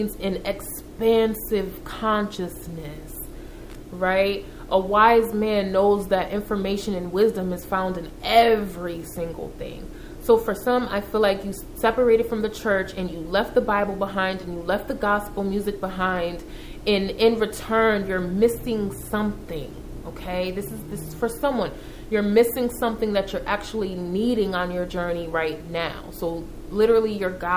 an expansive consciousness, right? A wise man knows that information and wisdom is found in every single thing. So for some, I feel like you separated from the church and you left the Bible behind and you left the gospel music behind. And in return, you're missing something. Okay, this is this is for someone. You're missing something that you're actually needing on your journey right now. So literally, your